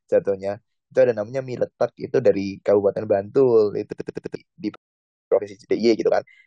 jatuhnya. Itu ada namanya mie letek itu dari Kabupaten Bantul itu di provinsi DIY gitu kan.